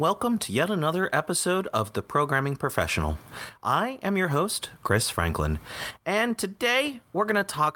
welcome to yet another episode of The Programming Professional. I am your host, Chris Franklin, and today we're going to talk